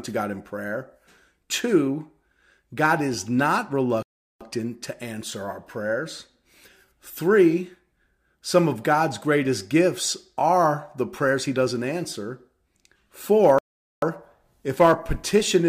to God in prayer. Two, God is not reluctant to answer our prayers. Three, some of God's greatest gifts are the prayers he doesn't answer. Four, if our petition